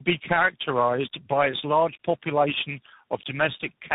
be characterised by its large population of domestic